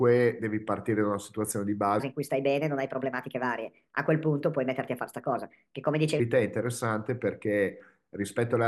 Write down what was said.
devi partire da una situazione di base in cui stai bene, non hai problematiche varie. A quel punto puoi metterti a fare sta cosa, che come dicevi te è interessante perché rispetto alle